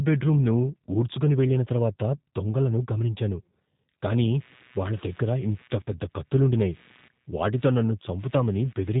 బెడ్రూమ్ను ఊడ్చుకొని వెళ్ళిన తర్వాత దొంగలను గమనించాను, కాని వాళ్ళ దగ్గర ఇంత పెద్ద కత్తులుండినాయి, వాటితో నన్ను చంపుతామని